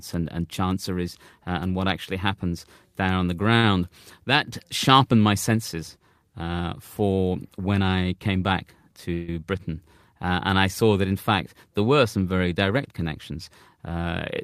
and, and chanceries uh, and what actually happens down on the ground, that sharpened my senses uh, for when I came back to Britain. Uh, and I saw that, in fact, there were some very direct connections. It,